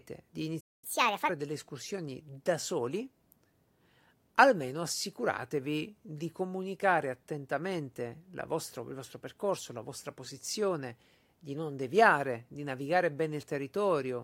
di iniziare a fare delle escursioni da soli, almeno assicuratevi di comunicare attentamente vostro, il vostro percorso, la vostra posizione, di non deviare, di navigare bene il territorio